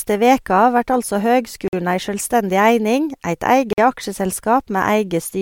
neste veke av vert altså høgskulen ei sjølvstendig eining, eit eige aksjeselskap med eige